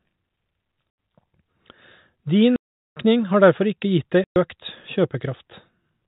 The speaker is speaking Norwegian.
Din verdiøkning har derfor ikke gitt deg økt kjøpekraft.